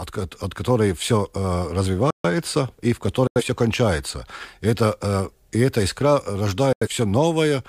от, от которой все развивается и в которой все кончается. И это, и эта искра рождает все новое,